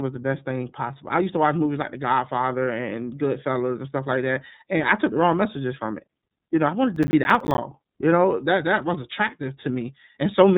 was the best thing possible. I used to watch movies like The Godfather and Goodfellas and stuff like that, and I took the wrong messages from it. You know, I wanted to be the outlaw. You know that that was attractive to me, and so